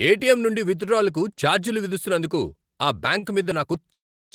ATM నుండి విత్డ్రాలకు ఛార్జీలు విధిస్తున్నందుకు ఆ బ్యాంకు మీద నాకు